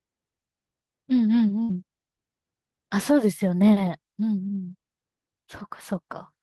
うんうんうん。あ、そうですよね。うんうん。そうかそうか。